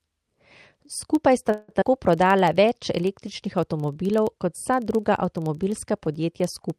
Skupaj sta tako prodala več električnih avtomobilov kot vsa druga avtomobilska podjetja skupaj.